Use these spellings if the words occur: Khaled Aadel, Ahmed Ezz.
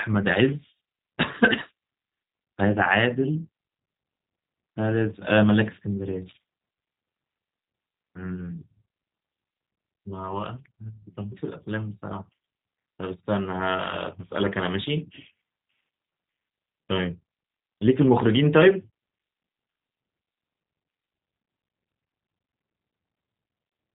احمد عز خالد عادل خالد آه ملاك اسكندريه مم. ما هو أنا بموت في الافلام بصراحه طب استنى ه- هسألك انا ماشي طيب ليك في المخرجين طيب